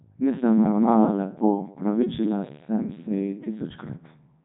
Nisem ravnala lepo, opravičila sem se ji tisočkrat.